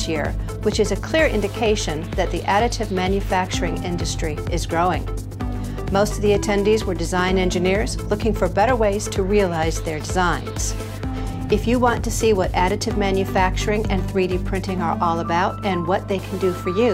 year, which is a clear indication that the additive manufacturing industry is growing. Most of the attendees were design engineers looking for better ways to realize their designs. If you want to see what additive manufacturing and 3D printing are all about and what they can do for you,